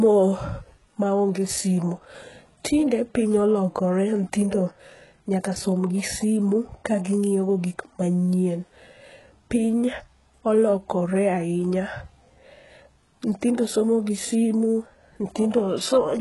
ma ong'e simu, tinde piny olokore nyithindo nyaka som gi simu kaging'iyogo gik manyien, piny olokore ahinya, nyithindo somo gi simu nyithindo so